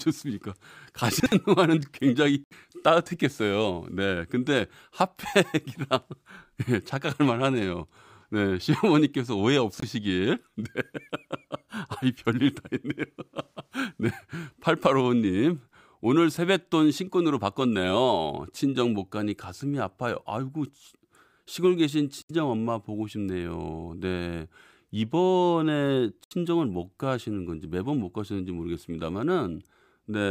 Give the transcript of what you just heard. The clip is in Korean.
좋습니까? 가시는 동안은 굉장히 따뜻했겠어요. 네. 근데 핫팩이랑 예, 착각할 만하네요. 네, 시어머니께서 오해 없으시길. 네. 아이, 별일 다 했네요. 네, 8855님. 오늘 세뱃돈 신권으로 바꿨네요. 친정 못 가니 가슴이 아파요. 아이고, 시골 계신 친정 엄마 보고 싶네요. 네. 이번에 친정을 못 가시는 건지 매번 못 가시는지 모르겠습니다만은 네.